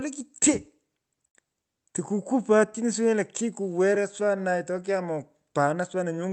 kitee. Tukukuu pat chino suwenenyi lo kikuwerr oswanai tokyamuk pan oswanino